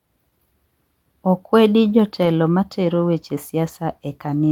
Okwedi jotelo matero weche siasa e kanisa